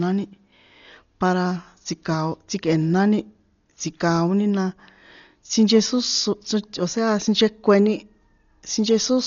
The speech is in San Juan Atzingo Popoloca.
paraaa, tsi̱kao tsikꞌe̱nani, tsi̱ka̱oni na, sinchesósó tsoch o̱séa sinchekueni, sinchesósóni,